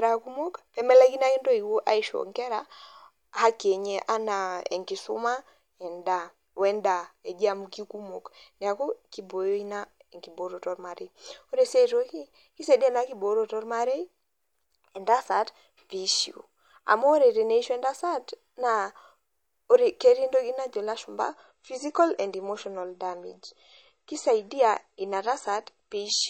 kumok nemelaikino ake intoiwuo aitotio inkera haki enaa enkisuma, endaa oo endaa eji amu keikumok neeku keibooyo ina enkiboroto ormarei oree sii aitoki kesadia enaa kibooroto oormarei entasat peeishiu amu oree teneisho entasat naa ore ketii entoki najo ilashumpa physical and emotional damage keisaidia ina tasat peeshiu